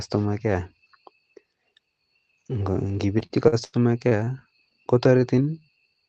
customer care, ng'ibirchi customer care kotoretin